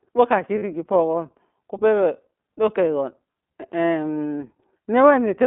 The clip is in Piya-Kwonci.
bho kakirigi pogon kupebe ɗokkhe gon ne weniri